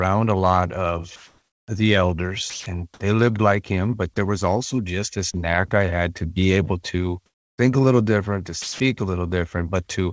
around a lot of the elders and they lived like him, but there was also just this knack I had to be able to think a little different, to speak a little different, but to